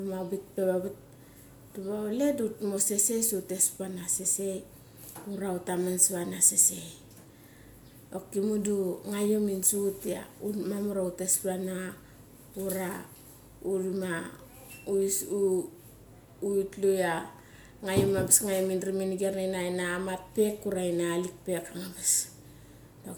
arang bik ve wa vat. Mo sesei sa utes varana sesie. Aura ura utamani saret ara sesei. Oki mundu in man sa ut, ia mamar ia utes vrana ura tlu ia ngaiom angabas ini guer nani ina anga matrek ura ina nga lik pek angabes. Doki